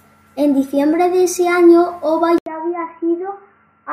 En diciembre de ese año Ōba ya había sido